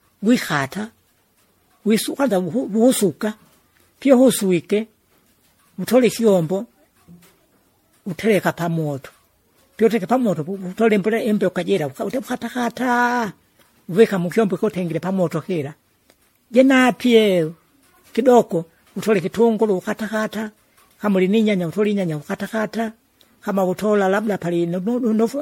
mwikata, wisu kwanza wuku wukusuka, pia uvuswike, wutola ikyombo, witerka pamoto, pyo uterike pamoto puutola imbolea imbyoka jira ukaute ukatakata uvika mukyombo ikiutengire pamoto kira, jinapye, kidoko utole ikitunguru, ukatakata, kama ulininyanya utola inyanya ukatakata, kama ugutola labda pali nu- nu- nufua